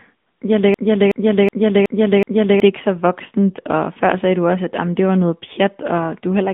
Jeg lægger det er ikke så voksent, og før sagde du også, at jamen, det var noget pjat, og du er heller